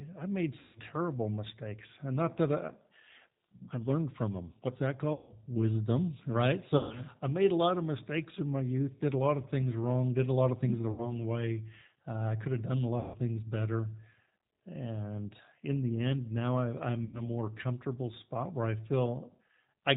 I made terrible mistakes. And not that I, I learned from them. What's that called? Wisdom, right? So yeah. I made a lot of mistakes in my youth, did a lot of things wrong, did a lot of things the wrong way. Uh, I could have done a lot things better. And in the end, now I, I'm more comfortable spot where I feel I